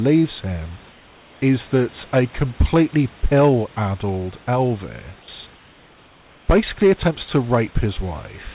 leaves him, is that a completely pill addled Elvis basically attempts to rape his wife.